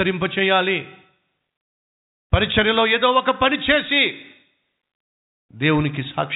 విస్తరింపచేయాలి పరిచర్యలో ఏదో ఒక పని చేసి దేవునికి సాక్షిగా